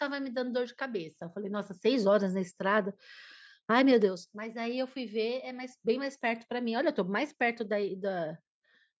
estava me dando dor de cabeça. Eu falei, nossa, seis horas na estrada. Ai, meu Deus. Mas aí eu fui ver, é mais, bem mais perto para mim. Olha, eu tô mais perto daí da,